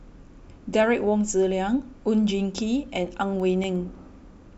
Derek Wong Zi Liang Oon Jin Gee and Ang Wei Neng